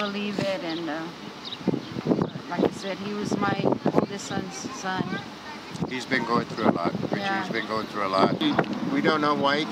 were. believe it, and. Uh, he was my oldest son's son. He's been going through a lot. Richie's yeah. been going through a lot. We don't know why he